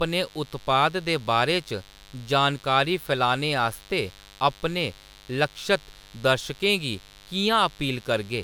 अपने उत्पाद दे बारे च जानकारी फैलाने आस्तै अपने लक्षित दर्शकें गी किʼयां अपील करगे।